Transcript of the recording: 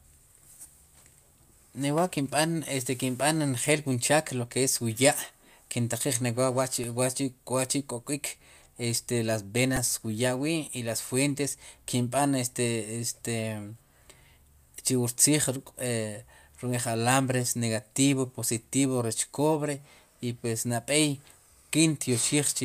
Ri wa este kinb'an njel ri chaak lo ke es qu ya' kintaqiij ne wa, wa'chi wa'chi' ko'kwik las venas wu ya' wi' y las fuentes kinb'an este chu wue tziij ruk' nk'ej alambre negativo, positivo rech kobre i pues nab'ey kintioxij